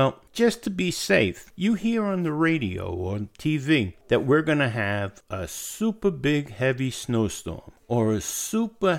Well, just to be safe, you hear on the radio or TV that we're going to have a super big heavy snowstorm or a super